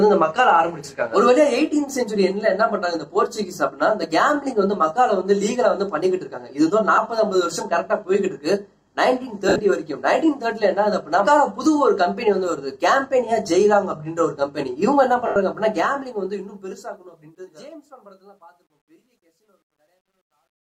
வந்து இந்த மக்கால ஆரம்பிச்சிருக்காங்க ஒரு வழியா எயிட்டீன் செஞ்சுரி எண்ட்ல என்ன பண்றாங்க இந்த போர்ச்சுகீஸ் அப்படின்னா இந்த கேம்லிங் வந்து மக்கால வந்து லீகலா வந்து பண்ணிக்கிட்டு இருக்காங்க இதுதான் நாற்பது ஐம்பது வருஷம் கரெக்டா போய்கிட்டு இருக்கு நைன்டீன் தேர்ட்டி வரைக்கும் நைன்டீன் தேர்ட்டில என்ன அப்படின்னா புது ஒரு கம்பெனி வந்து வருது கேம்பெனியா ஜெய்லாங் அப்படின்ற ஒரு கம்பெனி இவங்க என்ன பண்றாங்க அப்படின்னா கேம்லிங் வந்து இன்னும் பெருசாக்கணும் அப்படின்றது ஜேம்ஸ் பான் படத்துல பார்த்திருப்போம் பெரிய கெசினோ இருக்கும் நிறைய பேர் வந்து ஆடுவாங்க